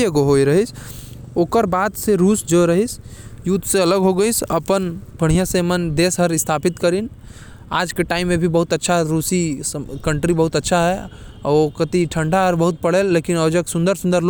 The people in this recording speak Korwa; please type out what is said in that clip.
के बाद रूस युद्ध मन से दूर